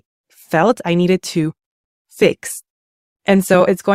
felt I needed to fix and so mm-hmm. it's going